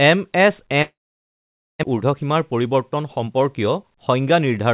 এমএছএমইসমূহৰ ঊৰ্ধসীমাৰ পৰিবৰ্তন সম্পৰ্কীয় সংজ্ঞা নিৰ্ধাৰণঃ